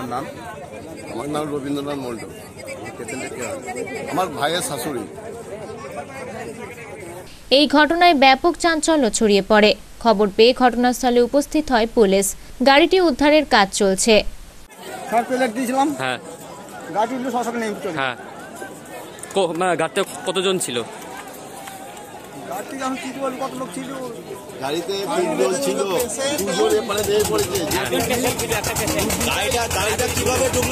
নাম আমার নাম রবীন্দ্রনাথ মন্ডল পেশেন্টের কে আমার ভাইয়ের শাশুড়ি এই ঘটনায় ব্যাপক চাঞ্চল্য ছড়িয়ে পড়ে খবর পেয়ে ঘটনাস্থলে উপস্থিত হয় পুলিশ গাড়িটি উদ্ধারের কাজ চলছে হ্যাঁ। হ্যাঁ। কতজন ছিল